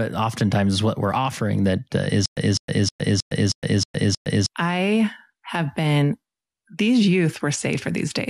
But oftentimes, is what we're offering that uh, I have been these youth were safer these